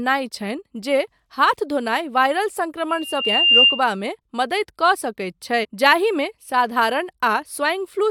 माननाय छनि जे हाथ धोनाय वायरल संक्रमणसबकेँ रोकबामे मदति कऽ सकैत छै, जाहिमे साधारण आ स्वाइन फ्लू